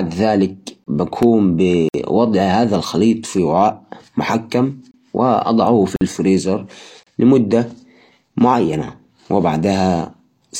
بعض وحطهم في علبة غطيها وحطها في الفريز لعدة ساعات إذا تبغى نكهات مختلفة ممكن تضيف فواكه أو شوكولاتة قبل ما تحطها في